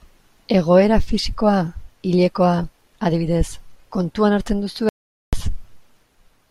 Egoera fisikoa, hilekoa, adibidez, kontuan hartzen duzue